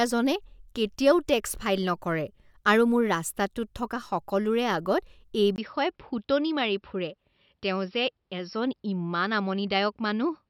কেতিয়াও tax file নকৰে আৰু মোৰ ৰাস্তাটোত থকা সকলোৰে আগত এই বিষয়ে ফুটনি মাৰি ফুৰে। তেওঁ যে এজন ইমান আমনিদায়ক মানুহ।